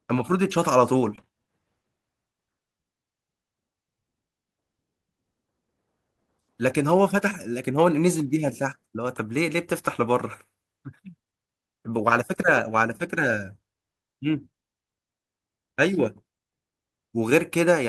المفروض يتشاط على طول لكن هو فتح لكن هو نزل بيها لتحت اللي هو طب ليه ليه بتفتح لبره ب- وعلى فكرة وعلى فكرة مم. ايوه وغير كده